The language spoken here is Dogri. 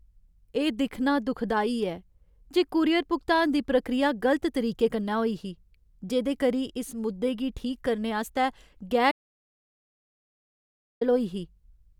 एह् दिक्खना दुखदाई ऐ जे कूरियर भुगतान दी प्रक्रिया गलत तरीके कन्नै होई ही, जेह्दे करी इस मुद्दे गी ठीक करने आस्तै गैर खेचल होई ही।